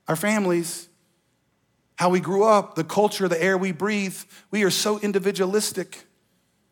our families, how we grew up, the culture, the air we breathe. We are so individualistic.